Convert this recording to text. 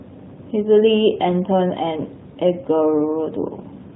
Hazelle Anton and Edgardo